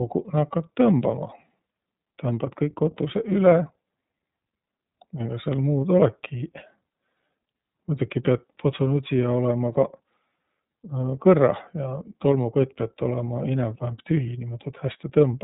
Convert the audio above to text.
muguq nakkat tõmbama. Tõmbat kõik kotusõq üle. Egaq sääl muud olõki-iq. Muidoki piät pudsunudsija olõma ka kõrrah ja tolmukott piät olõma niimuudu inämb-vähämb tühi, niimuudu, et häste tõmbas.